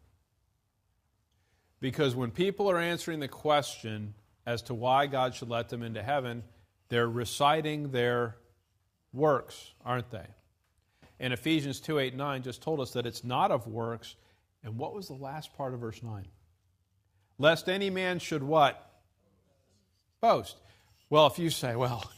Because when people are answering the question as to why God should let them into heaven, they're reciting their works, aren't they? And Ephesians 2 8 9 just told us that it's not of works. And what was the last part of verse 9? Lest any man should what? Boast. Well, if you say, well,